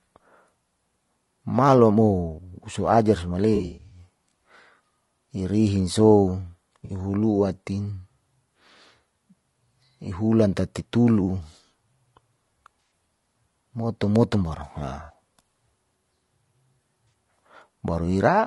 malo amoh su ajar su male'e irihin sou ihuluatin, ihulan tati tulu, motom motom baru baru ira'an